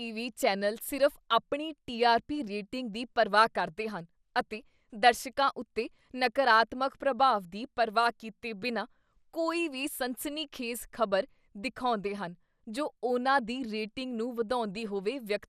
TV. Channel ਸਿਰਫ਼ ਆਪਣੀ T R P rating ਦੀ ਪਰਵਾਹ ਕਰਦੇ ਹਨ ਅਤੇ ਦਰਸ਼ਕਾਂ ਉੱਤੇ ਨਕਾਰਾਤਮਕ ਪ੍ਰਭਾਵ ਦੀ ਪਰਵਾਹ ਕੀਤੇ ਬਿਨਾਂ ਕੋਈ ਵੀ ਸਨਸਨੀਖੇਜ਼ ਖ਼ਬਰ ਦਿਖਾਉਂਦੇ ਹਨ ਜੋ ਉਹਨਾਂ ਦੀ ਰੇਟਿੰਗ ਨੂੰ ਵਧਾਉਂਦੀ ਹੋਵੇ ਵਿਅਕਤੀ